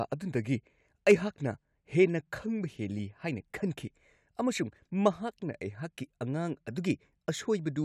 ꯑꯗꯨꯗꯒꯤ ꯑꯩꯍꯥꯛꯅ ꯍꯦꯟꯅ ꯈꯪꯕ ꯍꯦꯜꯂꯤ ꯍꯥꯏꯅ ꯈꯟꯈꯤ ꯑꯃꯁꯨꯡ ꯃꯍꯥꯛꯅ ꯑꯩꯍꯥꯛꯀꯤ ꯑꯉꯥꯡ ꯑꯗꯨꯒꯤ ꯑꯁꯣꯏꯕꯗꯨ